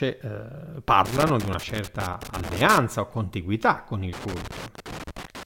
eh, parlano di una certa alleanza o contiguità con il culto.